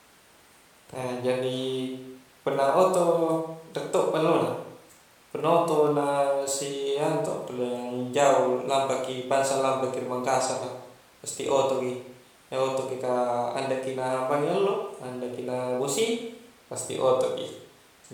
jari punna a oto riek to ballo na punna oto na si anu to perjalanan jauh lampaki bangsa lampaki ri mangkasara pasti a oto ki otoki ka andaki na hambangi allo andaki na bosi pasti otoki